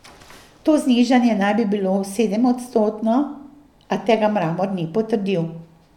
To znižanje naj bi bilo sedemodstotno, a tega Mramor ni potrdil.